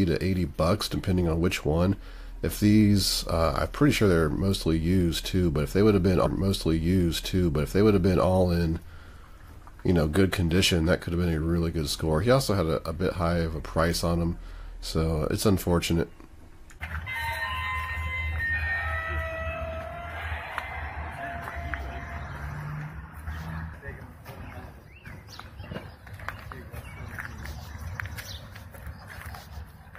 to 80 bucks, depending on which one. If these, uh, I'm pretty sure they're mostly used too, but if they would have been all in, you know, good condition, that could have been a really good score. He also had a, a bit high of a price on them, so it's unfortunate.